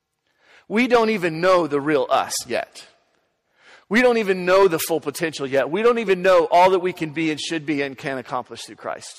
We don't even know the real us yet. We don't even know the full potential yet. We don't even know all that we can be and should be and can accomplish through Christ.